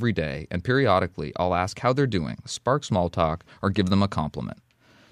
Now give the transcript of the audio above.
day, and periodically I'll ask how they're doing, spark small talk, or give them a compliment.